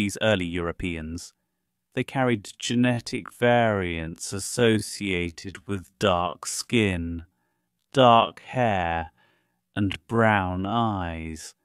these early Europeans. They carried genetic variants associated with dark skin, dark hair, and brown eyes.